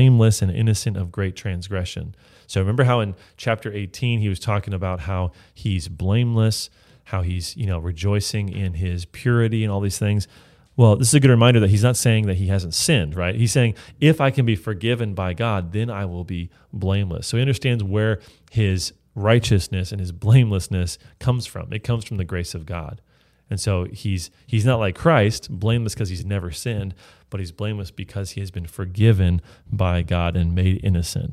blameless and innocent of great transgression so remember how in chapter 18 he was talking about how he's blameless how he's you know rejoicing in his purity and all these things. Well, this is a good reminder that he's not saying that he hasn't sinned, right? He's saying, if I can be forgiven by God, then I will be blameless. So he understands where his righteousness and his blamelessness comes from. It comes from the grace of God. And so he's he's not like Christ, blameless because he's never sinned, but he's blameless because he has been forgiven by God and made innocent.